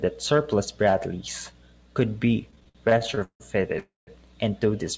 that surplus Bradleys could be retrofitted into this